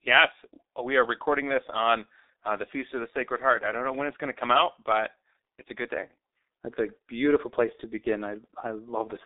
Yes, we are recording this on uh, the Feast of the Sacred Heart. I don't know when it's going to come out, but it's a good day. That's a beautiful place to begin. I, I love the